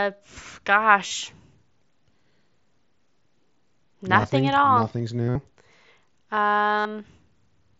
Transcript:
gosh, nothing, nothing at all. Nothing's new. Um.